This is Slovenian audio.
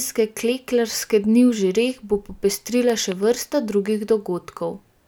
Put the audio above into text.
klekljarske dni v Žireh bo popestrila še vrsta drugih dogodkov.